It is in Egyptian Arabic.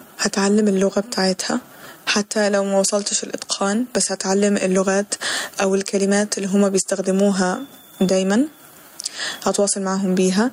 هتعلم اللغة بتاعتها حتى لو موصلتش الإتقان بس هتعلم اللغات أو الكلمات اللي هما بيستخدموها دايما ، هتواصل معاهم بيها